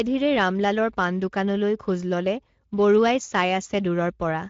লাহেধীৰে ৰামলালৰ পানদোকানলৈ খোজ ললে বৰুৱাই চাই আছে দূৰৰপৰা